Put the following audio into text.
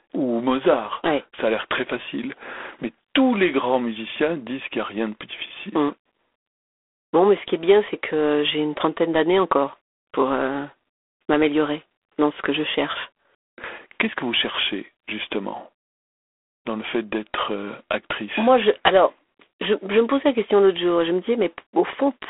Ou Mozart. Ça a l'air très facile. Mais tous les grands musiciens disent qu'il n'y a rien de plus difficile. Mm. Bon, mais ce qui est bien, c'est que j'ai une trentaine d'années encore pour euh, m'améliorer dans ce que je cherche. Qu'est-ce que vous cherchez, justement, dans le fait d'être euh, actrice Moi, alors, je, me posais la question l'autre jour. Je me disais, mais au fond,